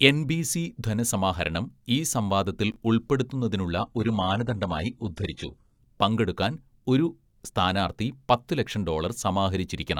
NBC ധനസമാഹരണം ഈ സംവാദത്തിൽ ഉൾപ്പെടുത്തുന്നതിനുള്ള ഒരു മാനദണ്ഡമായി ഉദ്ധരിച്ചു, പങ്കെടുക്കാൻ ഒരു സ്ഥാനാർത്ഥി പത്ത്‌ ലക്ഷം ഡോളർ സമാഹരിച്ചിരിക്കണം.